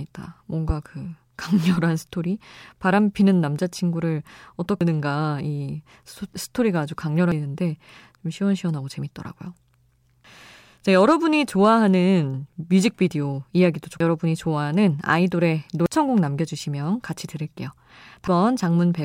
좋아합니다. 뭔가 그, 강렬한 스토리, 바람 피는 남자친구를 어떻게 만드는가, 이 스토리가 아주 강렬하게 풀리는데, 시원시원하고 재밌더라고요. 자, 여러분이 좋아하는 뮤직비디오 이야기도 여러분이 좋아하는 아이돌의 노래 추천곡 남겨주시면 같이 들을게요. 50원, 장문